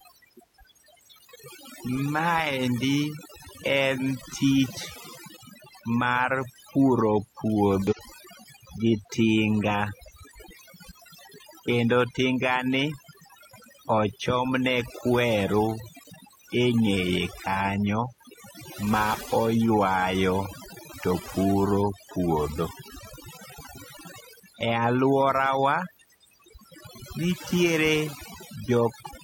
Maendi en tich mar puro puodho gi tinga, kendo tingani ochomne kweru e ng'eye kanyo ma oywayo to puro puodho, e aluorawa nitiere jok